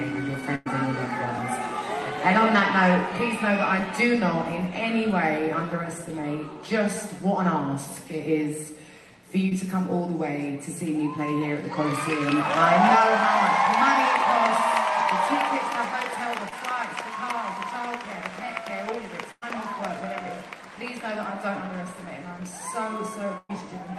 made with your friends and your loved ones. And on that note, please know that I do not in any way underestimate just what an ask it is for you to come all the way to see me play here at the Colosseum. I know how much money it costs, the tickets, the hotel, the flights, the car, the childcare, the pet care, all of it, time off work, whatever it is. Please know that I don't underestimate and I'm so, so appreciative and